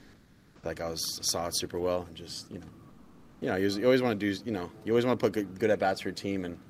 like I was saw it super well, and just you know, you know, you, you always want to do, you know, you always want to put good, good at bats for your team, and